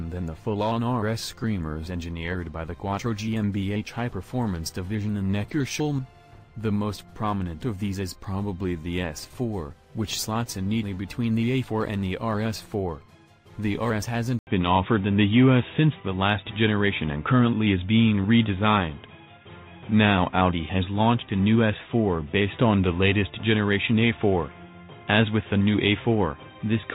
than the full-on RS Screamers engineered by the Quattro GmbH high-performance division in Neckarsulm. The most prominent of these is probably the S4, which slots in neatly between the A4 and the RS4. The RS hasn't been offered in the US since the last generation and currently is being redesigned. Now Audi has launched a new S4 based on the latest generation A4. As with the new A4, this